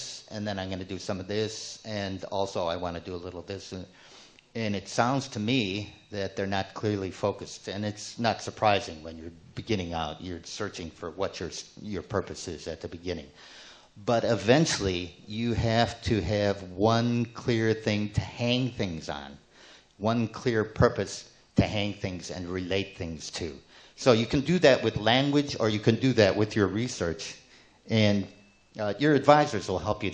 and then I'm going to do some of this, and also I want to do a little of this. And, and it sounds to me that they're not clearly focused, and it's not surprising when you're beginning out. You're searching for what your, your purpose is at the beginning. But eventually, you have to have one clear thing to hang things on, one clear purpose to hang things and relate things to. So you can do that with language or you can do that with your research. And uh, your advisors will help you